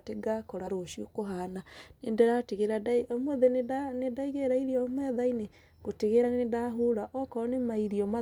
atĩ ngakora rũciũ kuhana. Nĩndĩratigĩrĩra ũmũthĩ nĩndaigĩrĩra irio metha-inĩ, ngũtigĩrĩra nĩndahura okorwo nĩ mairio